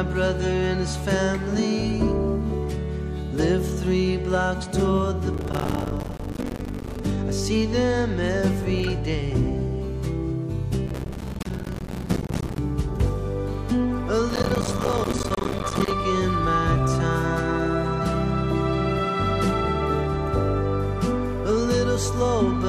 brother and his family live three blocks toward the park. I see them every day. slow,